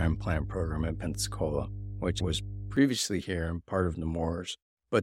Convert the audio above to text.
implant program at Pensacola, which was previously here and part of Nemours. But